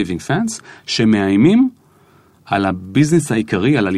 fans, שמאיימים על הביזנס העיקרי, על